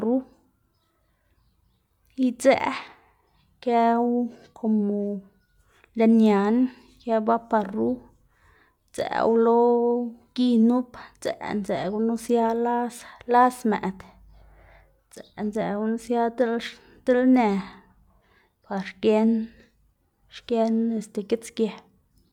idzëꞌ ikëwu komo lën ñaná ikë baparu, idzëꞌwu lo gi nup ndzëꞌ ndzëꞌ gunu sia las las mëꞌd, ndzëꞌ ndzëꞌ gunu sia diꞌl diꞌl në, par xgën xgën este gitsge.